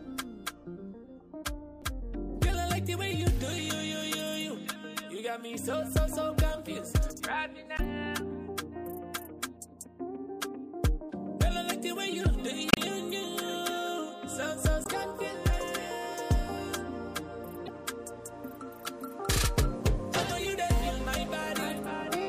Girl, I like the way you do you, you, you, you. You got me so, so, so confused. Girl, I like the way you do